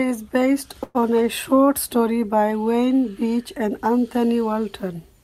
is based on a short story by Wayne Beach and Anthony Walton.